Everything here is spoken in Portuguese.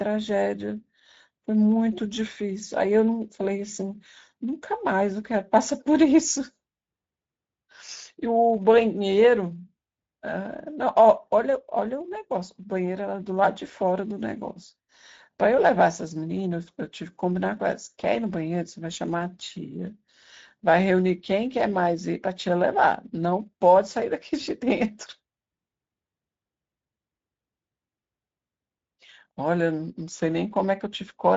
tragédia. Foi muito difícil. Aí eu não falei assim, nunca mais eu quero passar por isso. E o banheiro, ah, não, ó, olha, olha o negócio. O banheiro era do lado de fora do negócio. Para eu levar essas meninas, eu tive que combinar com elas. Quer ir no banheiro? Você vai chamar a tia. Vai reunir quem quer mais ir para te levar. Não pode sair daqui de dentro. Olha, não não sei nem como é que eu tive